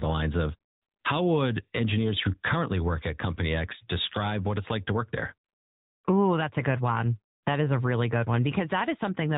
the lines of how would engineers who currently work at Company X describe what it's like to work there? Oh, that's a good one. That is a really good one because that is something that